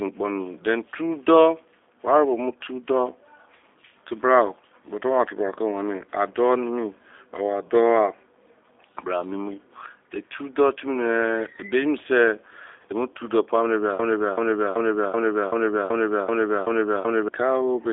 otukponimiee then tudou wareke mutudou mentubumantebrake wenemene adou abra nimiee mentu buman seikaa